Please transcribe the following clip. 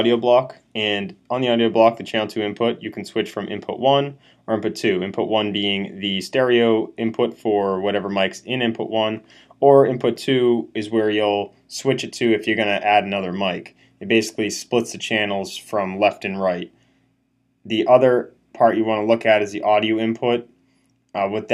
audio block. And on the audio block, the channel 2 input, you can switch from input 1 or input 2. Input 1 being the stereo input for whatever mic's in input 1, or input 2 is where you'll switch it to if you're going to add another mic. It basically splits the channels from left and right. The other part you want to look at is the audio input. Uh, what